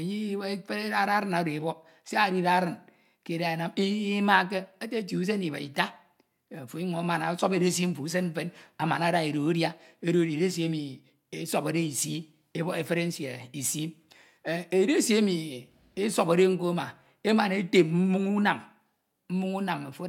Efere edade ari ork ebok sia edide arin ke eda enam imakke etetie usen iba. ita ndin ofo onyuñ amana ọsọbọ edesi mfo usen mfan amana ada edo adia edo edi edesi emi esọbọde isii. ebok efere nsie isii. Edesi emi esobode npo ema emama etim mmoñ unam mmoñ unam ofo